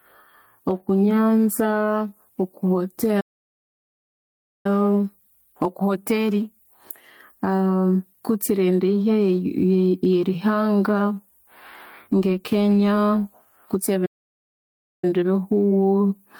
okunyanza, okuhotelu okuhoteri kutsi erighenda eyihya yerihanga, nge Kenya, kutse ebindi bihugho